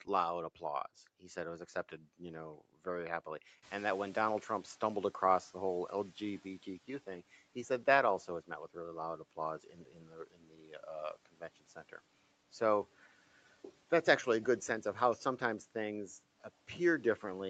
loud applause he said it was accepted you know very happily and that when donald trump stumbled across the whole lgbtq thing he said that also was met with really loud applause in, in the in the uh, convention center so that's actually a good sense of how sometimes things appear differently